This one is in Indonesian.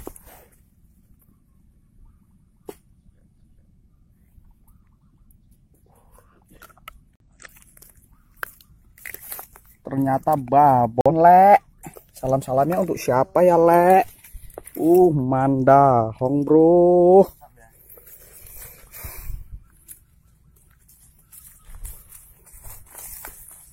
ternyata babon lek salam-salamnya untuk siapa ya lek uh manda hong bro